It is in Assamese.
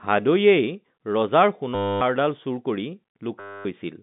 হাদৈয়েই ৰজাৰ সোণৰ হাড়ডাল চুৰ কৰি লুকাই থৈছিল